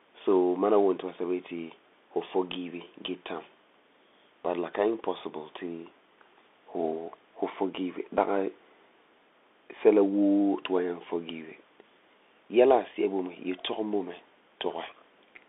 fɔ. Bala, la ka iŋɛ possible to fu forgive, dagi sɛla woo ti fu wa nyaŋɛ forgive. Yɛla asi'a boi mɛ, yetɔgum boi mɛ tɔgɛ